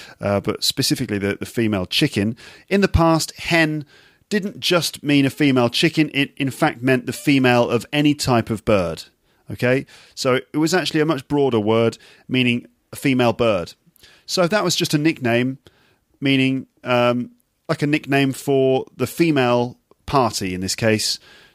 uh, but specifically the, the female chicken, in the past, hen didn't just mean a female chicken, it in fact meant the female of any type of bird. Okay, so it was actually a much broader word meaning a female bird. So that was just a nickname, meaning um, like a nickname for the female party in this case